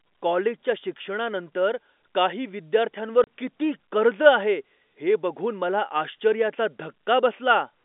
कॉलेजच्या शिक्षणानंतर काही विद्यार्थ्यांवर किती कर्ज आहे हे बघून मला आश्चर्याचा धक्का बसला.